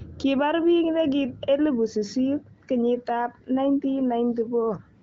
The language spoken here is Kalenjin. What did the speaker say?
Kibaar bik nekit 800,000 kenyitab 1994.